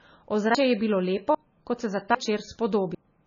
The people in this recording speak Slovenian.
Ozračje je bilo lepo, kot se za ta večer spodobi.